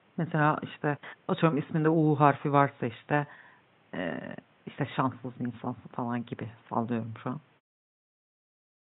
Mesela işte atıyorum isminde U harfi varsa işte e, işte şanssız bir insansın falan gibi sallıyorum şu an.